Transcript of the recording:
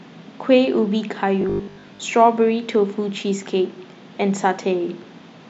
Kueh Ubi Kayu Strawberry Tofu Cheesecake and Satay